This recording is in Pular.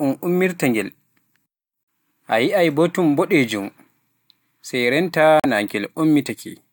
ɗum ummirta-ngel, a yi'ay button boɗeejum, sey reenta naa ngel ummitake.